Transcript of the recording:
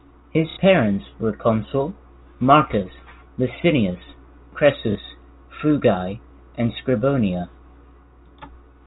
His parents were consul Marcus Licinius Crassus Frugi and Scribonia.